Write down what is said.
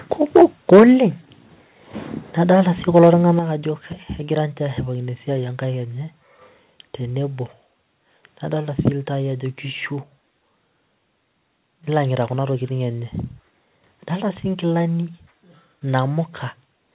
kumok oleng nadolita ltunganak egira ashipakino esiai onkaik enye tenebo nadolita si ltae ajob kishu nilangita nkilani